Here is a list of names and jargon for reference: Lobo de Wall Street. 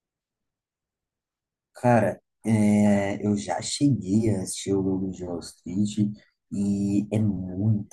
Cara, é, eu já cheguei a assistir o Lobo de Wall Street e é muito,